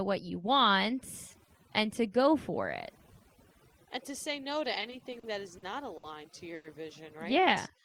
what you want and to go for it. And to say no to anything that is not aligned to your vision, right? Yeah. Like,